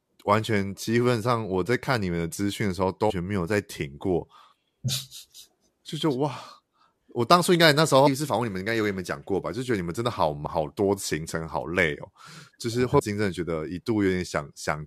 完全基本上我在看你们的资讯的时候，都全没有在停过。就就哇，我当初应该那时候一次访问你们，应该有给你们讲过吧？就觉得你们真的好忙，好多行程，好累哦。就是会经真的觉得一度有点想想